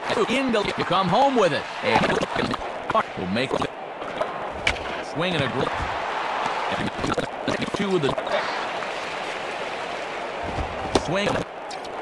the come home with it. And will make it swing and a grip. Two with the swing.